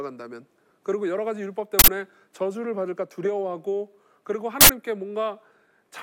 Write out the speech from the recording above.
돌아간다면 그리고 여러 가지 율법 때문에 저주를 받을까 두려워하고 그리고 하나님께 뭔가